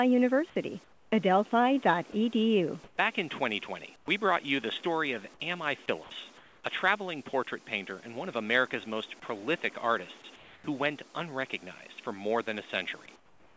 University, adelphi.edu. Back in 2020, we brought you the story of Ammi Phillips, a traveling portrait painter and one of America's most prolific artists who went unrecognized for more than a century.